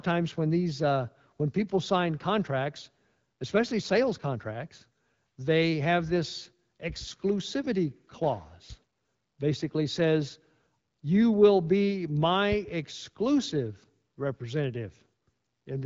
times when these uh, when people sign contracts, especially sales contracts, they have this exclusivity clause. Basically says you will be my exclusive representative in